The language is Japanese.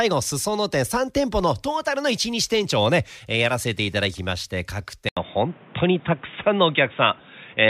後裾野店3店舗のトータルの1日店長をね、えー、やらせていただきまして各店本当にたくさんのお客さん、